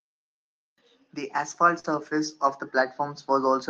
The asphalt surface of the platforms was also